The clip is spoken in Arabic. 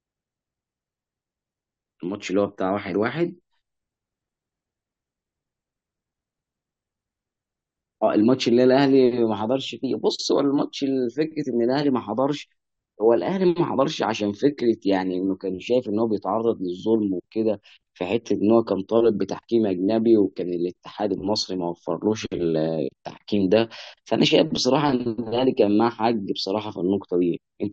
الماتش اللي هو بتاع واحد واحد اه الماتش اللي الاهلي ما حضرش فيه بص هو الماتش الفكره ان الاهلي ما حضرش هو الاهلي ما حضرش عشان فكره يعني انه كان شايف ان هو بيتعرض للظلم وكده في حته ان هو كان طالب بتحكيم اجنبي وكان الاتحاد المصري ما وفرلوش ال- التحكيم ده فانا شايف بصراحه ان الاهلي كان معاه حق بصراحه في النقطه دي انت